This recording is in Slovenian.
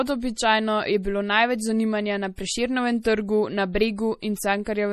Kot običajno, je bilo največ zanimanja na Prešernovem trgu, na Bregu in Cankarjevem